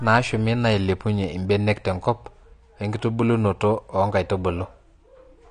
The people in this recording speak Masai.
naashumi, nailepunyie ibenek tenkop o nkitubulunoto oo nkaitubulu.